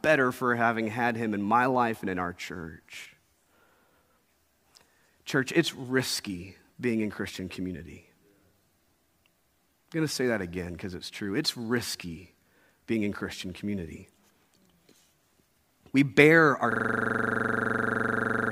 better for having had him in my life and in our church. Church, it's risky being in Christian community. I'm going to say that again because it's true. It's risky being in Christian community. We bear